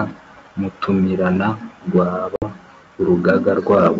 mutumirana Rwaba urugaga rwabo